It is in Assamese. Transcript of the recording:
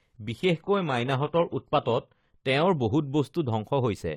বিশেষকৈ মাইনাহতঁৰ উৎপাতত তেওঁৰ বহুত বস্তু ধ্বংস হৈছে